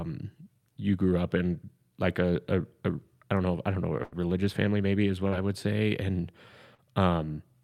um, you grew up in like a, a, a I don't know I don't know a religious family maybe is what I would say, and um,